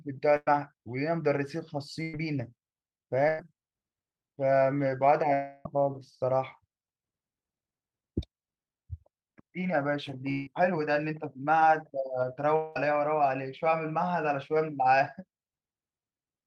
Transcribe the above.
في بتوع المعهد ولينا مدرسين خاصين بينا فاهم فبعاد عننا خالص الصراحه ادينا يا باشا ادينا حلو ده ان انت في المعهد آه، تروق عليا واروق عليك شويه من المعهد على شويه من العاهد